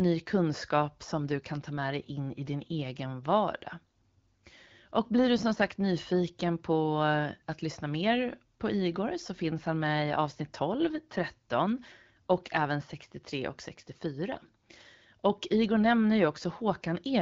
ny kunskap som du kan ta med dig in i din egen vardag. Och blir du som sagt nyfiken på att lyssna mer på Igor så finns han med i avsnitt 12, 13 och även 63 och 64. Och Igor nämner ju också Håkan